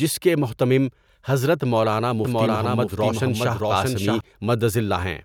جس کے مهتمم حضرت مولانا مفتى محمد روشن شاه قاسمى مدظله هیں.